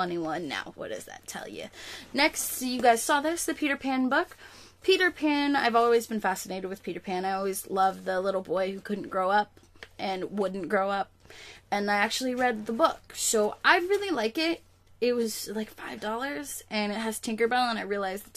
21 now. What does that tell you? Next, you guys saw this, the Peter Pan book. Peter Pan, I've always been fascinated with Peter Pan. I always loved the little boy who couldn't grow up and wouldn't grow up. And I actually read the book. So I really like it it was like five dollars and it has Tinkerbell and I realized that